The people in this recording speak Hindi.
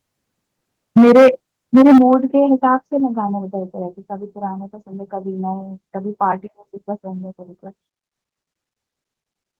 मेरे मेरे मूड के हिसाब से मैं गाने बदलते रहती हूँ। कभी पुराने पसंद है कभी नए कभी पार्टी म्यूजिक पसंद है कभी कुछ